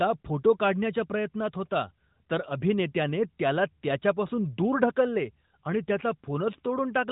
Photo काढण्याच्या प्रयत्नात होता, तर अभिनेत्याने त्याला त्याच्यापासून दूर ढकलले आणि त्याचा फोनच तोडून टाकला.